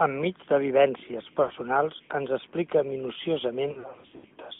Enmig de vivències personals, ens explica minuciosament les receptes.